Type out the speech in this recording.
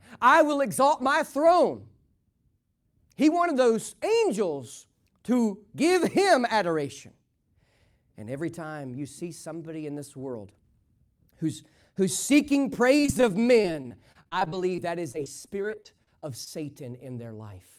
I will exalt my throne. He wanted those angels to give him adoration. And every time you see somebody in this world who's, who's seeking praise of men, I believe that is a spirit of Satan in their life.